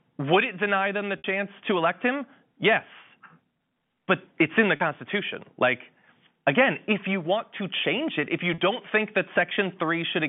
would it deny them the chance to elect him? Yes, but it's in the Constitution. Like, again, if you want to change it, if you don't think that Section 3 should